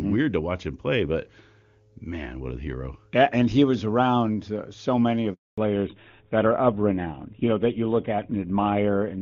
mm-hmm. weird to watch him play, but man, what a hero! And he was around uh, so many of players that are of renown, you know, that you look at and admire, and